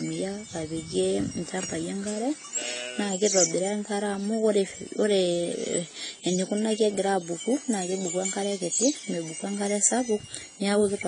aitumia apikie ilchambai enkare, naa kitobiraa enkare amu ore eneikunaki egira abuku naa kebuku enkare kiti neaku